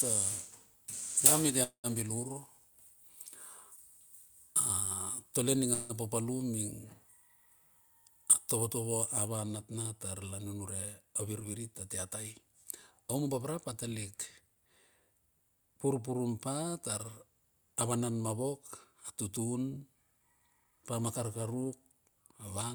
a ia miti a bilur a tole ninga papalum ing. A tovoto ava natnat tar la nunure a vir virit atia tai. Aumumbap rap atalik purpurum pa tar a vana ma vok. A tutun pa ma karkaruk. A van